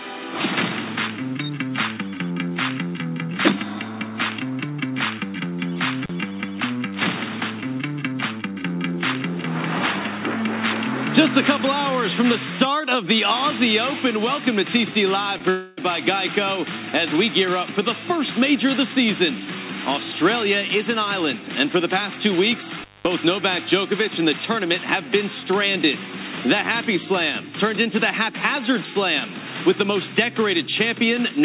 Just a couple hours from the start of the Aussie Open. Welcome to TC Live, by Geico, as we gear up for the first major of the season. Australia is an island, and for the past two weeks, both Novak Djokovic and the tournament have been stranded. The Happy Slam turned into the Haphazard Slam, with the most decorated champion